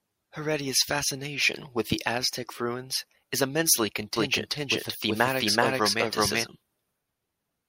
Heredia's fascination with the Aztec Ruins is immensely contingent with the thematics of Romanticism.